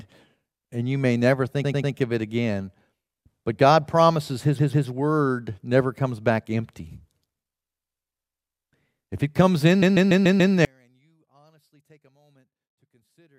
and you may never think of it again. But God promises His word never comes back empty. If it comes in there and you honestly take a moment to consider